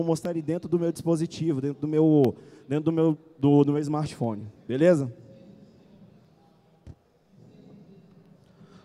mostrar ele dentro do meu dispositivo, dentro do meu, dentro do meu, do, do meu smartphone. Beleza?